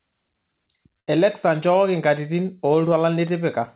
elexa nchooki nkatitin ooltualan litipika